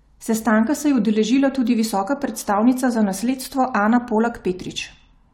Sestanka se je udeležila tudi visoka predstavnica za nasledstvo Ana Polak Petrič.